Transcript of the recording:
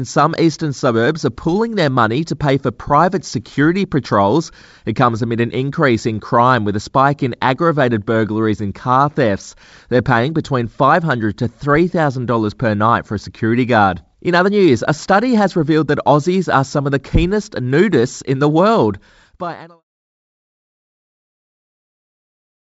some eastern suburbs are pooling their money to pay for private security patrols. It comes amid an increase in crime with a spike in aggravated burglaries and car thefts. They're paying between $500 to $3,000 per night for a security guard. In other news, a study has revealed that Aussies are some of the keenest nudists in the world. By analysing Google search data on where in the world is searching for